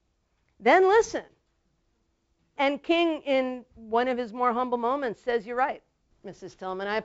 then listen. And King, in one of his more humble moments, says, You're right, Mrs. Tillmon, I